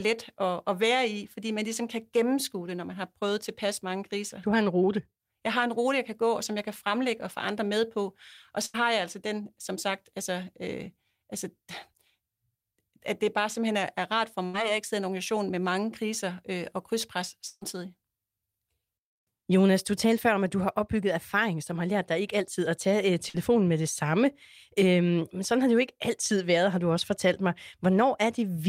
let at, at være i, fordi man ligesom kan gennemskue det, når man har prøvet tilpas mange kriser. Du har en rute. Jeg har en rute, jeg kan gå, som jeg kan fremlægge og få andre med på. Og så har jeg altså den, som sagt, altså, øh, altså at det bare simpelthen er, er rart for mig, at jeg ikke sidder i en organisation med mange kriser øh, og krydspres samtidig. Jonas, du talte før om, at du har opbygget erfaring, som har lært dig ikke altid at tage øh, telefonen med det samme. Øhm, men sådan har det jo ikke altid været, har du også fortalt mig. Hvornår er det